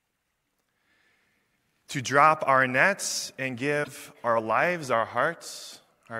to drop our nets and give our lives, our hearts, our